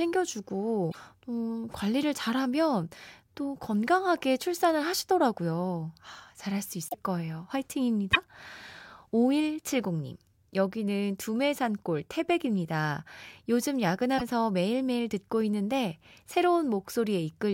챙겨주고, 또 관리를 잘하면 또 건강하게 출산을 하시더라고요. 아, 잘할 수 있을 거예요. 화이팅입니다. 5170님. 여기는 두메산골 태백입니다. 요즘 야근하면서 매일매일 듣고 있는데 새로운 목소리에